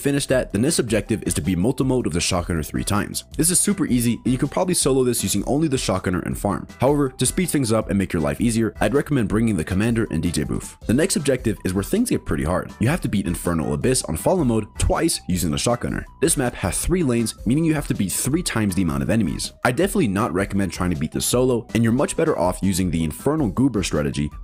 finish that, the next objective is to be Molten mode of the shotgunner 3 times. This is super easy and you can probably solo this using only the shotgunner and farm. However, to speed things up and make your life easier, I'd recommend bringing the commander and DJ booth. The next objective is where things get pretty hard. You have to beat Inferno Infernal Abyss on Fallen mode twice using the shotgunner. This map has 3 lanes, meaning you have to beat 3 times the amount of enemies. I definitely not recommend trying to beat this solo, and you're much better off using the Infernal Goober strategy